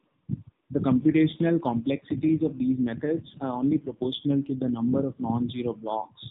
The computational complexities of these methods are only proportional to the number of non-zero blocks.